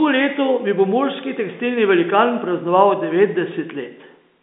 leto bi pomurski tekstilni velikan praznoval devetdeset let.